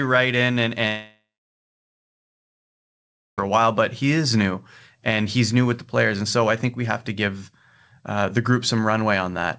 right in, and and a while, but he is new, and he's new with the players, and so I think we have to give uh, the group some runway on that.